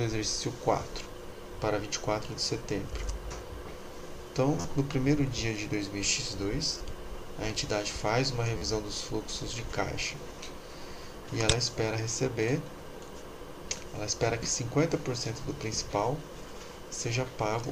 exercício 4 para 24 de setembro. Então, no primeiro dia de 2000x2, a entidade faz uma revisão dos fluxos de caixa e ela espera receber, ela espera que 50% do principal seja pago